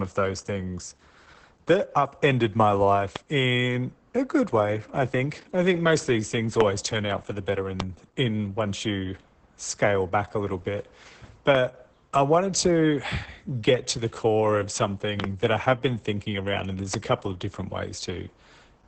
of those things that upended my life in a good way, I think. I think most of these things always turn out for the better in, in once you scale back a little bit. But I wanted to get to the core of something that I have been thinking around, and there's a couple of different ways to